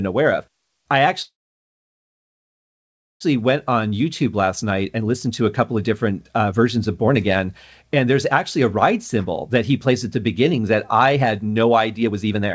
aware of. I actually went on YouTube last night and listened to a couple of different uh, versions of Born Again. And there's actually a ride cymbal that he plays at the beginning that I had no idea was even there.